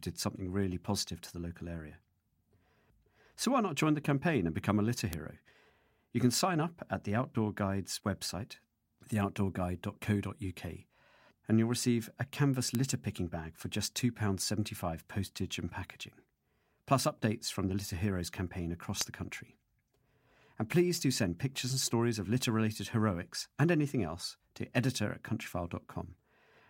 something really positive to the local area. So why not join the campaign and become a litter hero? You can sign up at the Outdoor Guide's website, theoutdoorguide.co.uk, and you'll receive a canvas litter picking bag for just £2.75 postage and packaging plus updates from the Litter Heroes campaign across the country. And please do send pictures and stories of litter related heroics and anything else to editor at countryfile.com,